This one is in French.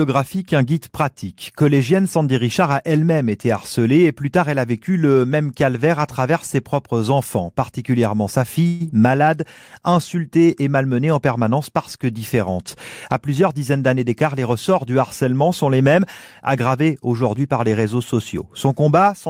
autobiographie qu'un guide pratique. Collégienne, Sandy Richard a elle-même été harcelée et plus tard elle a vécu le même calvaire à travers ses propres enfants, particulièrement sa fille, malade, insultée et malmenée en permanence parce que différente. À plusieurs dizaines d'années d'écart, les ressorts du harcèlement sont les mêmes, aggravés aujourd'hui par les réseaux sociaux. Son combat, Sandy